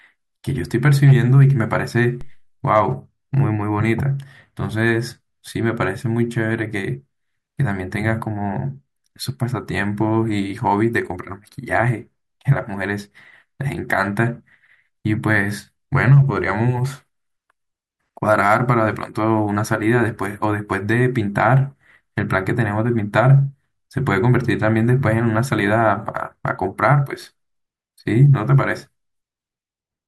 que yo estoy percibiendo y que me parece, wow, muy, muy bonita. Entonces, sí, me parece muy chévere que, que también tengas como esos pasatiempos y hobbies de comprar maquillaje, que a las mujeres les encanta. Y pues, bueno, podríamos cuadrar para de pronto una salida después o después de pintar, el plan que tenemos de pintar se puede convertir también después en una salida para comprar, pues, ¿sí? ¿No te parece?